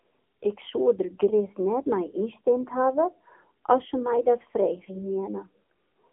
Ik soe der grif net mei ynstimd hawwe as se my dat frege hiene.